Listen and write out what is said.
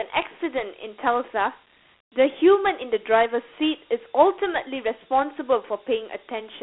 an accident in Tesla the human in the driver's seat is ultimately responsible for paying attention